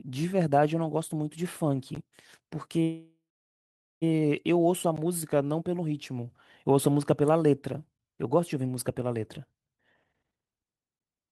de verdade, eu não gosto muito de funk, porque eu ouço a música não pelo ritmo, eu ouço a música pela letra. Eu gosto de ouvir música pela letra.